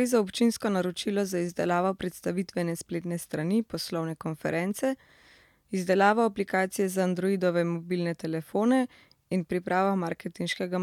za občinsko naročilo za izdelavo predstavitvene spletne strani poslovne konference, izdelavo aplikacije za Androidove mobilne telefone in pripravo marketinškega